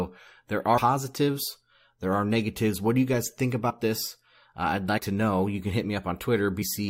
there are positives. There are negatives. What do you guys think about this? Uh, I'd like to know. You can hit me up on Twitter, BTC